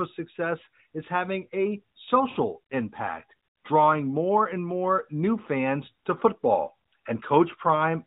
success is having a social impact, drawing more and more new fans to football. And Coach Prime